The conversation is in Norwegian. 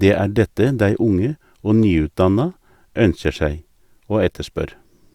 Det er dette dei unge og nyutdanna ønskjer seg og etterspør.